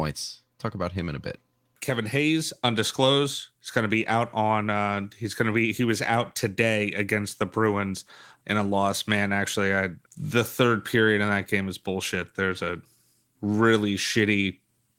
points. Talk about him in a bit. Kevin Hayes, undisclosed, He's going to be out on. Uh, he's going to be. He was out today against the Bruins in a loss. Man, actually, I the third period in that game is bullshit. There's a really shitty